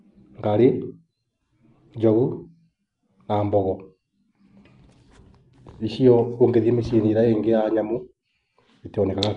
Ngarĩ, Njogu na mbogo. Icio ũngĩthie mũciĩ ĩria ĩngĩ ya nyamũ itionekaga